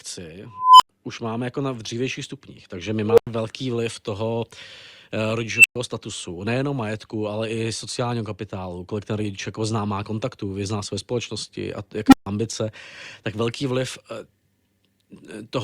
selekci už máme jako na v dřívějších stupních, takže my velký vliv toho, eh, rodičovského statusu, nejenom majetku, ale i sociálního kapitálu, kolik ten rodič jako zná, má kontaktu, vyzná své společnosti a jaké ambice, tak velký vliv eh, toho,